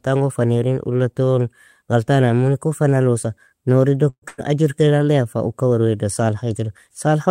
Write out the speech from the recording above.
galtan gon fa nairin, ula ton galtanaimuni kn fa nalosa, nouri do ken ajork elaleya fa uka werwea dan salhijri.